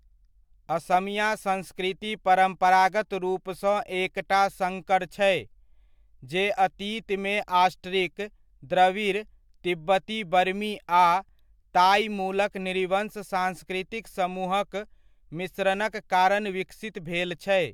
असमिया संस्कृति परम्परागत रूपसँ एकटा सङ्कर छै, जे अतीतमे ऑस्ट्रिक, द्रविड़, तिब्बती बर्मी आ ताइ मूलक नृवंश सांस्कृतिक समूहक मिश्रणक कारण विकसित भेल छै।